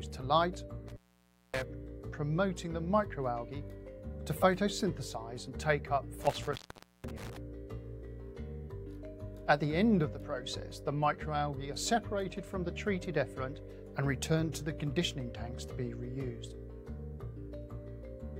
to light promoting the microalgae to photosynthesize and take up At the end of the process, the microalgae are separated from the treated effluent and returned to the conditioning tanks to be reused.